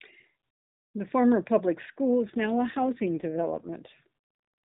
The former public school is now a housing development.